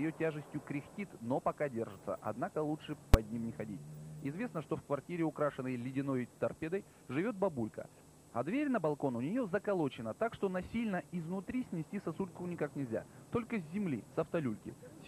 ее тяжестью кряхтит, но пока держится, однако лучше под ним не ходить. Известно, что в квартире, украшенной ледяной торпедой, живет бабулька. А дверь на балкон у нее заколочена, так что насильно изнутри снести сосульку никак нельзя. Только с земли, с автолюльки.